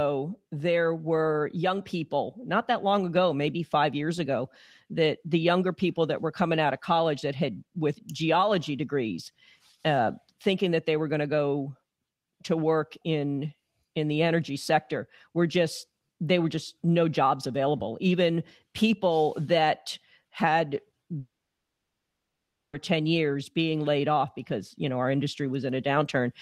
ago, there were young people, not that long ago, maybe five years ago, that the younger people that were coming out of college that had with geology degrees, uh, thinking that they were going to go to work in in the energy sector, were just they were just no jobs available. Even people that had 10 years being laid off because you know our industry was in a downturn